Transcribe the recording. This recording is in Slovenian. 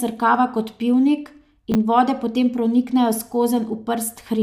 vsrkava kot pivnik in vode potem proniknejo skozenj v prst